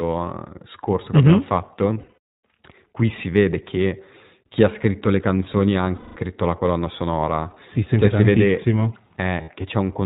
eh, scorso che mm-hmm. abbiamo mhm. fatto, qui si vede che chi ha scritto le canzoni ha anche scritto la colonna sonora. Si cioè, sente cioè, tantissimo. Si vede, eh, che c'è un